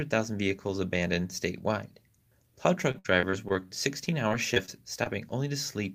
100,000 vehicles abandoned statewide. Plow truck drivers worked 16 hour shifts, stopping only to sleep